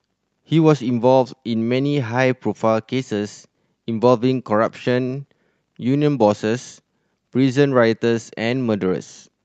he was involved in many high profile cases involving corrupt union bosses prison rioters and murderers